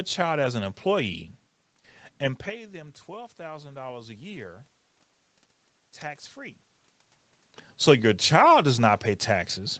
child as an employee and pay them $12,000 a year tax free. So your child does not pay taxes